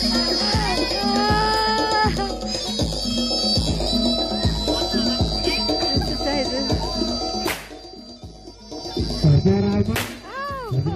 Federalman.